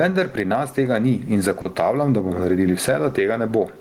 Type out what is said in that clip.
Vendar pri nas tega ni in zagotavljam, da bomo naredili vse, da tega ne bo.